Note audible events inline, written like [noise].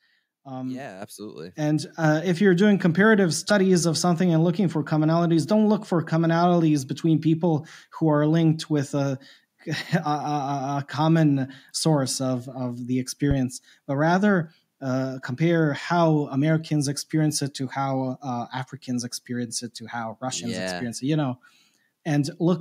Um, yeah, absolutely. And uh, if you're doing comparative studies of something and looking for commonalities, don't look for commonalities between people who are linked with a, [laughs] a, a common source of, of the experience, but rather uh, compare how Americans experience it to how uh, Africans experience it to how Russians yeah. experience it, you know, and look